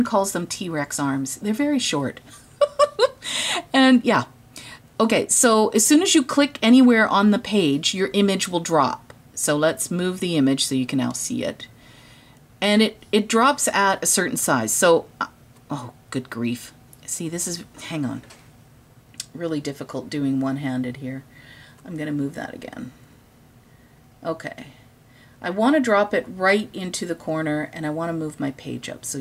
calls them T-Rex arms. They're very short. And yeah. Okay, so as soon as you click anywhere on the page, your image will drop. So let's move the image so you can now see it. And it, it drops at a certain size. So, uh, oh, good grief. See, this is, hang on. Really difficult doing one-handed here. I'm going to move that again. Okay. I want to drop it right into the corner and I want to move my page up so